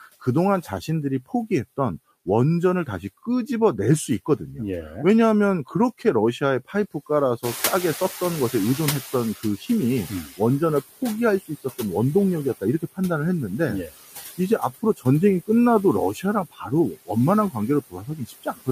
그동안 자신들이 포기했던 원전을 다시 끄집어 낼 수 있거든요. 예. 왜냐하면 그렇게 러시아의 파이프 깔아서 싸게 썼던 것에 의존했던 그 힘이 음. 원전을 포기할 수 있었던 원동력이었다 이렇게 판단을 했는데 예. 이제 앞으로 전쟁이 끝나도 러시아랑 바로 원만한 관계로 돌아서긴 쉽지 않거든요.